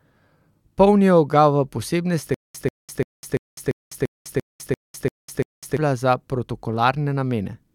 Polnijo ga v posebne uporablja za protokolarne namene.